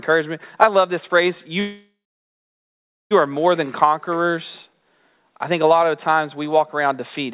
encouragement. I love this phrase, you are more than conquerors. I think a lot of times we walk around defeated.